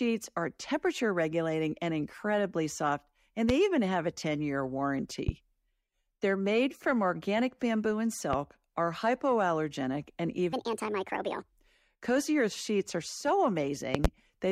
sheets are temperature regulating and incredibly soft, and they even have a 10 year warranty. They're made from organic bamboo and silk, are hypoallergenic, and even antimicrobial. Cozy Earth sheets are so amazing. They've